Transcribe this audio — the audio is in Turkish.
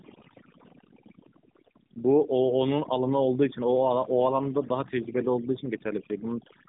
Bu o onun alanı olduğu için o ala- o alanda daha tecrübeli olduğu için geçerli bir şey. Bunun